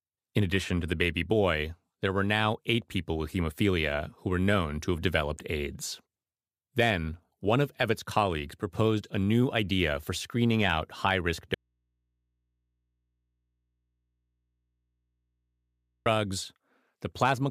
In addition to the baby boy, there were now 8 people with hemophilia who were known to have developed AIDS. Then, one of Evatt's colleagues proposed a new idea for screening out high risk drugs, the plasma